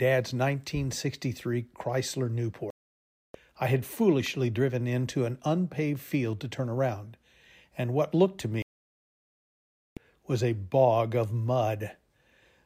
dad's 1963 Chrysler Newport. I had foolishly driven into an unpaved field to turn around, and what looked to me was a bog of mud.